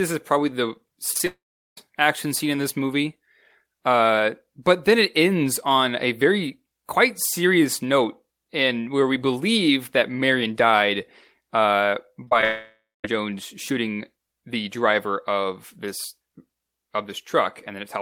this is probably the silliest action scene in this movie, uh, but then it ends on a very quite serious note, and where we believe that Marion died uh, by Jones shooting the driver of this of this truck, and then it topples